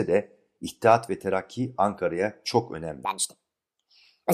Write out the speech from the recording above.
de İttihat ve Terakki Ankara'ya çok önem vermişti.